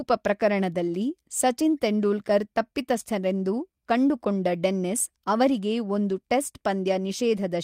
ಪ್ರಕರಣದಲ್ಲಿ ಸಚಿನ್ ತೆಂಡೂಲ್ಕರ್ ತಪ್ಪಿತಸ್ಥರೆಂದು ಕಂಡುಕೊಂಡ ಡೆನ್ನಿಸ್, ಅವರಿಗೆ ಒಂದು ಟೆಸ್ಟ್ ಪಂದ್ಯ ನಿಷೇಧದ